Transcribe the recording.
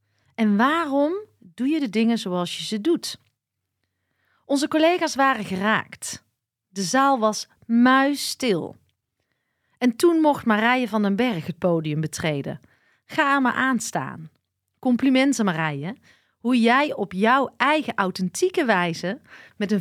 En waarom doe je de dingen zoals je ze doet? Onze collega's waren geraakt. De zaal was muisstil. En toen mocht Marije van den Berg het podium betreden. Ga aan maar aanstaan. Complimenten Marije, hoe jij op jouw eigen authentieke wijze, met een